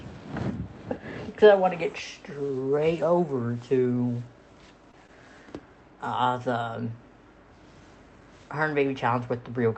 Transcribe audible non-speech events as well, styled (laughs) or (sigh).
Because (laughs) I want to get straight over to uh, the Hearn Baby Challenge with the Real